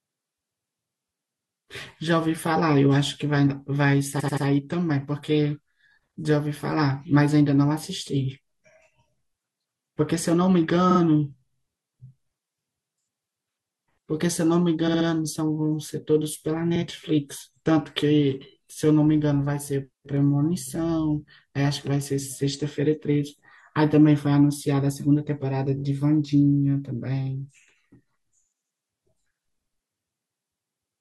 Já ouvi falar, eu acho que vai, vai sair também, porque já ouvi falar, mas ainda não assisti. Porque se eu não me engano, porque se eu não me engano, são, vão ser todos pela Netflix. Tanto que, se eu não me engano, vai ser Premonição, aí acho que vai ser Sexta-feira 13. Aí também foi anunciada a segunda temporada de Vandinha também.